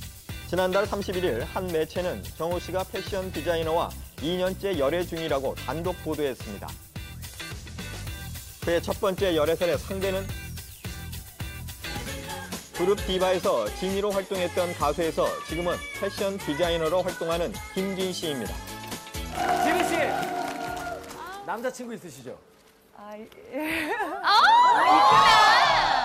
지난달 31일 한 매체는 정호 씨가 패션 디자이너와 2년째 열애 중이라고 단독 보도했습니다. 그의 첫 번째 열애설의 상대는 그룹 디바에서 진이로 활동했던 가수에서 지금은 패션 디자이너로 활동하는 김진 씨입니다. 진희 씨! 남자친구 있으시죠? 아, 예. 아,